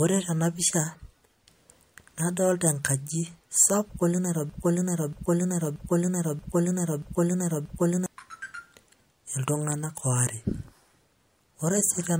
Ore tenapisha nadolita enkaji sapuk naitobiraki iltunganak are ore si